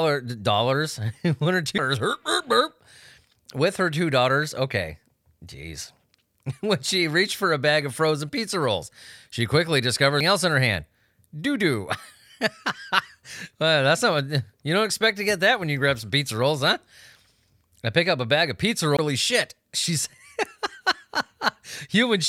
dollars, when her two daughters, burp, burp, burp, with her two daughters. Okay, jeez. when she reached for a bag of frozen pizza rolls, she quickly discovered else in her hand. Doo doo. well, that's not what, you don't expect to get that when you grab some pizza rolls, huh? I pick up a bag of pizza rolls literally shit. She's. Human